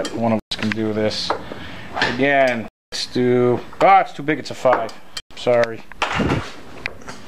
One of us can do this. Again, let's do, oh, it's too big, it's a five. Sorry.